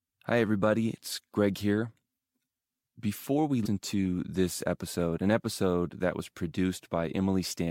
Hi, everybody. It's Greg here. Before we listen to this episode, an episode that was produced by Emily